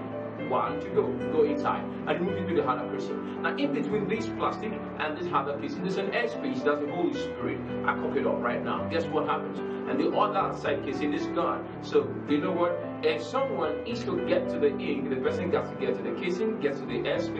one to go. Go inside and move into the heart of Now, in between this plastic and this harder piece, there's an airspace that the Holy Spirit I cook it up right now. Guess what happens? And the other outside casing is gone. So, you know what? If someone is to get to the ink, the person has to get to the casing, get to the airspace,